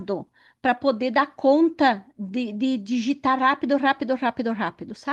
para poder dar conta de, de digitar rápido, rápido, rápido, rápido,